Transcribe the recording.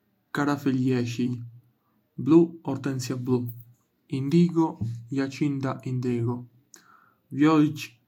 Karafili jeshil Blu: Ortensia blu Indigo: Jacintha indigo Vjollcë: